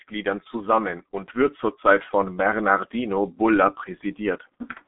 Mitgliedern zusammen und wird zurzeit von Bernardino Bulla präsidiert.